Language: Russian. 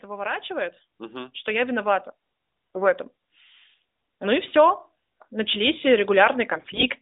выворачивает, угу. что я виновата в этом. Ну и все. Начались регулярные конфликты.